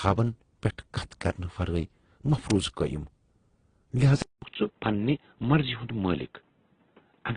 انتخابن پیٹھ کتھ کرنہٕ ورٲے مفروضہٕ قایم، لہذا چھکھ ژٕ پنٛنہ مرضی ہند مٲلک